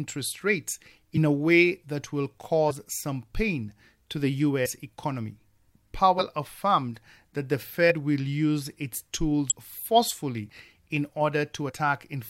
interest rates in a way that will cause some pain to the U.S. economy. Powell affirmed that the Fed will use its tools forcefully in order to attack